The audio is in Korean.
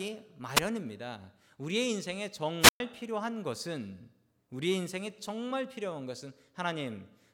마련입니다. 우리의 인생에 정말 필요한 것은, 우리의 인생에 정말 필요한 것은 하나님,